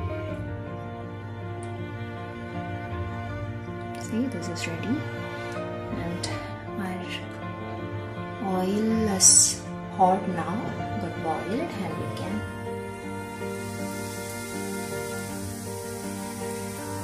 see this is ready and our oil is hot now got boiled and we can